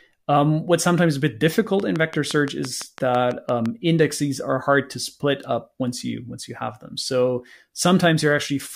Um, what's sometimes a bit difficult in vector search is that um, indexes are hard to split up once you once you have them. So sometimes you're actually